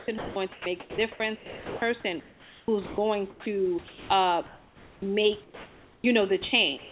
who's going to make the difference it's the person who's going to uh, make you know the change